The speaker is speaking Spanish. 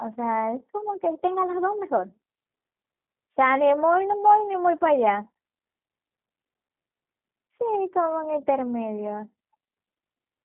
O sea, es como que tenga las dos mejor. sea, ni muy, no muy, ni muy para allá. Sí, como en intermedio.